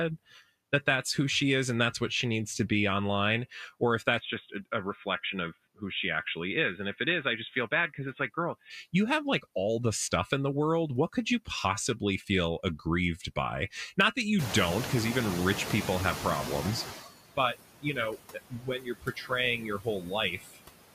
that that's who she is and that's what she needs to be online or if that's just a, a reflection of who she actually is and if it is i just feel bad because it's like girl you have like all the stuff in the world what could you possibly feel aggrieved by not that you don't because even rich people have problems but you know, when you're portraying your whole life